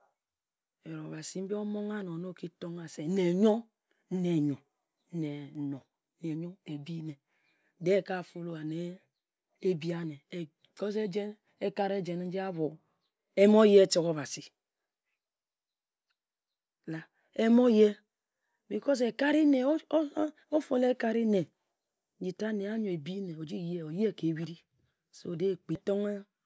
But Obasi mbi omongha na oki tonghe se, nne yor ne eno, nne yor ebi nne. De-e eka follow ane ebi ane ka o-bu etor se ejen ekat ejem nji abho yen eteek Obasi, e-mo ye. Because ekat-ri-nne, o-follow ekat nne, nji tat, nne anyo ebi-ne oji ye ka ehbiri.